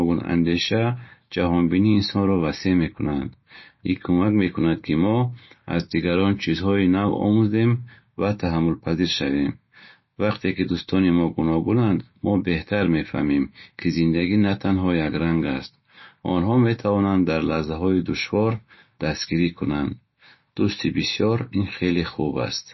гуногунандеша ҷаҳонбинии инсонро васеъ мекунанд. Ин кӯмак мекунад, ки мо аз дигарон чизҳои нав омӯзем ва таҳаммулпазир шавем. Вақте ки дӯстони мо гуногунанд, мо беҳтар мефаҳмем, ки зиндагӣ на танҳо якранг аст. Онҳо метавонанд дар лаҳзаҳои душвор дастгирӣ кунанд. Дӯсти бисёр ин хеле хуб аст.